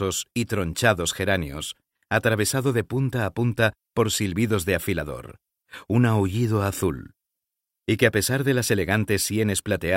y tronchados geráneos, atravesado de punta a punta por silbidos de afilador, un aullido azul, y que a pesar de las elegantes sienes